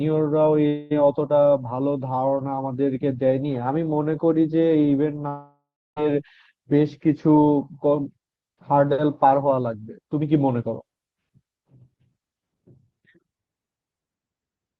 সিনিয়ররাও অতটা ভালো ধারণা আমাদেরকে দেয়নি আমি মনে করি যে এই ইভেন্ট আমাদের বেশ কিছু হার্ডেল পার হওয়া লাগবে তুমি কি মনে করো